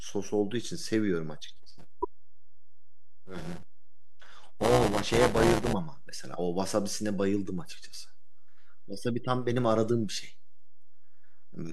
sos olduğu için seviyorum açıkçası. Hı hı. O va- şeye bayıldım ama mesela. O wasabisine bayıldım açıkçası. Wasabi tam benim aradığım bir şey.